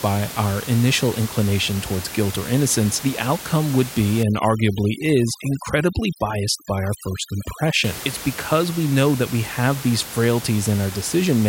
by our initial inclination towards guilt or innocence, the outcome would be, and arguably is, incredibly biased by our first impression. It's because we know that we have these frailties in our decision decision